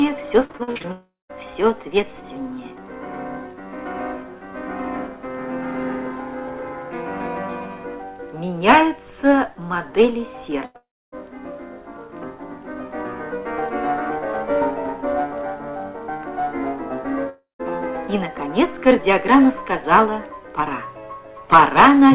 все сложнее, все ответственнее. Меняются модели сердца. И, наконец, кардиограмма сказала «пора». «Пора на